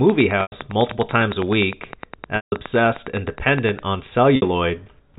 movie house multiple times a week, as obsessed and dependent on celluloid